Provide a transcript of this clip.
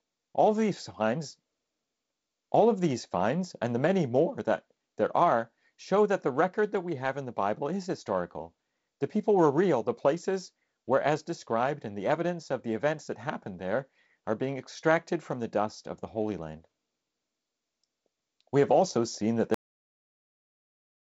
All these finds, all of these finds, and the many more that there are, show that the record that we have in the Bible is historical. The people were real, the places were as described, and the evidence of the events that happened there are being extracted from the dust of the Holy Land. We have also seen that there